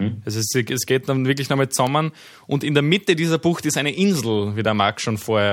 Mhm. Also es, es, geht dann wirklich nochmal zusammen. Und in der Mitte dieser Bucht ist eine Insel, wie der Marc schon vorher